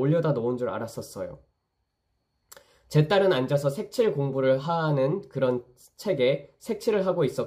올려다 놓은 줄 알았었어요. 제 딸은 앉아서 색칠 공부를 하는 그런 책에 색칠을 하고